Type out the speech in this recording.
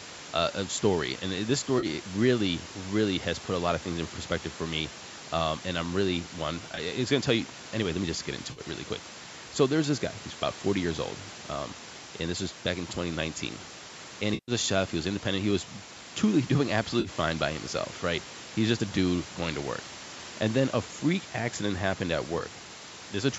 uh, a story, and this story really, really has put a lot of things in perspective for me. Um, and I'm really one. I, it's going to tell you anyway. Let me just get into it really quick. So there's this guy. He's about 40 years old, um, and this was back in 2019. And a chef. He was independent. He was truly doing absolutely fine by himself. Right? He's just a dude going to work. And then a freak accident happened at work. This is a true